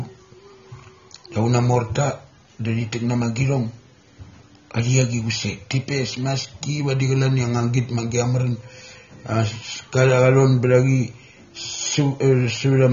dauna morta da thi tek na ma githong. Athacei chusek thi pes maski vadi chalan ia angnga git ma agia ngatha manin as ka tha kathon btha chi savat